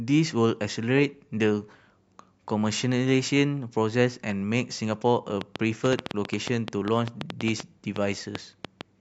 this will accelerate the commercialisation process and make Singapore a preferred location to launch these devices